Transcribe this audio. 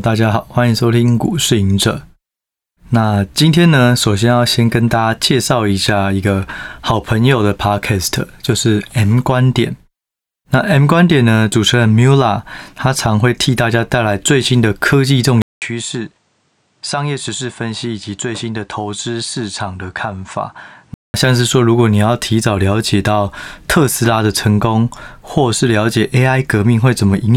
大家好，欢迎收听《股市赢者》。那今天呢，首先要先跟大家介绍一下一个好朋友的 Podcast，就是 M 观点。那 M 观点呢，主持人 Mula 他常会替大家带来最新的科技重点趋势、商业实事分析以及最新的投资市场的看法。那像是说，如果你要提早了解到特斯拉的成功，或是了解 AI 革命会怎么影